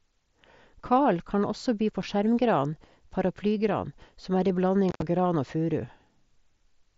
Karl kan også by på skjermgran (paraplygran), som er ei blanding av gran og furu.